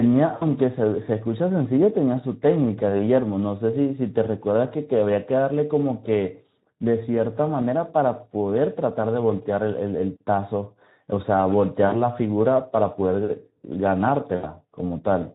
tenía, aunque se, se escucha sencillo, tenía su técnica, Guillermo. No sé si, si te recuerdas que, que había que darle como que de cierta manera para poder tratar de voltear el, el- el tazo, o sea, voltear la figura para poder ganártela como tal.